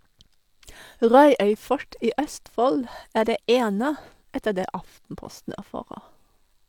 Rauøy fort i Østfold er det ene , etter det Aftenposten erfarer.